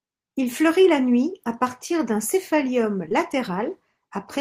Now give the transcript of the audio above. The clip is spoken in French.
Il fleurit la nuit à partir d'un céphalium latéral après